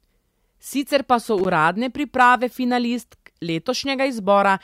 Sicer pa so uradne priprave finalistk letošnjega izbora